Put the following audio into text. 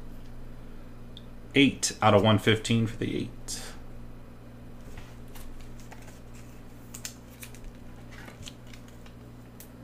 8 out of 115 for the 8.